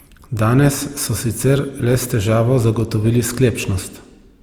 Danes so sicer le s težavo zagotovili sklepčnost.